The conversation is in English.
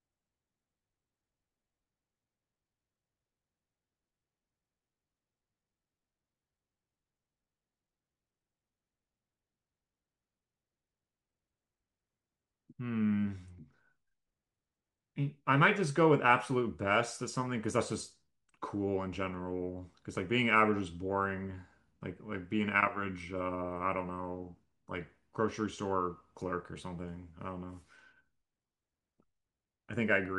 hmm. Mm, I might just go with absolute best at something because that's just cool in general. Because like being average is boring. Like like being average, uh, I don't know, like grocery store clerk or something. I don't know. I think I agree